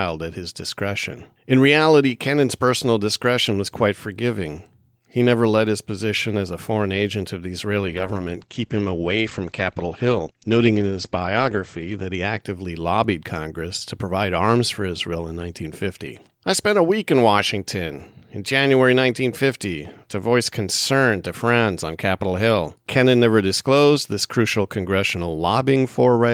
at his discretion. In reality, Kenen's personal discretion was quite forgiving. He never let his position as a foreign agent of the Israeli government keep him away from Capitol Hill, noting in his biography that he actively lobbied Congress to provide arms for Israel in 1950. I spent a week in Washington in January 1950 to voice concern to friends on Capitol Hill. Kenen never disclosed this crucial congressional lobbying foray